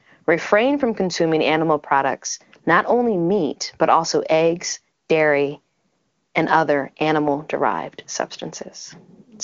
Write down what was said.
refrain from consuming animal products, not only meat, but also eggs, dairy, and other animal derived substances. It's